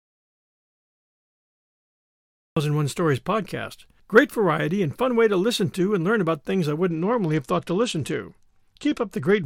1001 Stories podcast. Great variety and fun way to listen to and learn about things I wouldn't normally have thought to listen to. Keep up the great